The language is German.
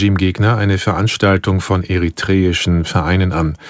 Regimegegner eine Veranstaltung von eritreischen Vereinen an.